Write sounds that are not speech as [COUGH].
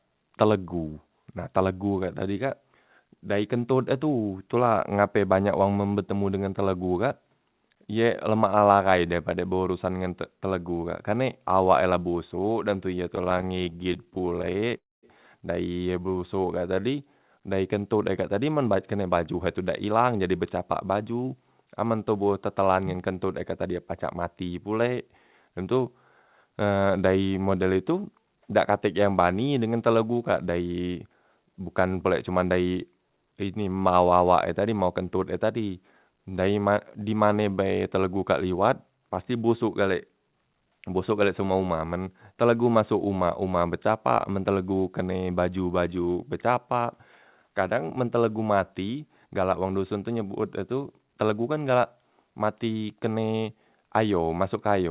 telegu. Nah telegu kak tadi kak dayi kentot e tu, tu la ngape banyak wong men betemu dengan telegu kak ye lemak la larai daripada berorosan ngan te telegu kak, karne awak e la bosok dem tu ye la ngigit pulek, dayi ye bosok kak tadi dayi kentot ye kak tadi men baj kene baju kak tu dak ilang jadi becapak baju, amen toboh tetelan ngen kentot ye kak tadi e pacak mati pulek, dem tu [HESITATION] dayi model itu dak katek yang bani dengen telegu kak, dayi bukan pulek cuman dayi ini mak wawak e tadi mau kentot e tadi, dayi ma dimane bae telegu kak liwat pasti bosok gale bosok gale seoma- oma, men telegu masok uma uma becapak men telegu kene baju baju becapak, kadang men telegu mati galak wong doson nyebut ye tu telegu kan galak mati kene ayo masok ke